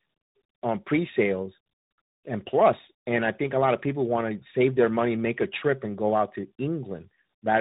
on um, pre-sales and plus, and I think a lot of people want to save their money, make a trip, and go out to England rather